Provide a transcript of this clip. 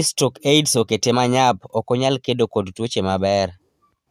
HIV/AIDS okete ma nyap, ok onyal kedo kod ttuoche maber.